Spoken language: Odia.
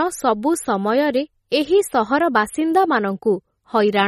ସବୁ ସମୟରେ ଏହି ସହର ବାସିନ୍ଦାମାନଙ୍କୁ ହଇରାଣ